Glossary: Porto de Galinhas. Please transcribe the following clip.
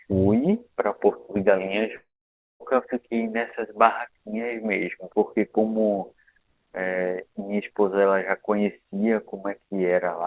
fui para Porto de Galinhas, nunca fiquei nessas barraquinhas mesmo, porque como minha esposa ela já conhecia como é que era